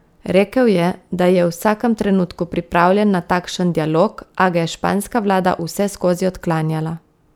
Rekel je, da je v vsakem trenutku pripravljen na takšen dialog, a ga je španska vlada vseskozi odklanjala.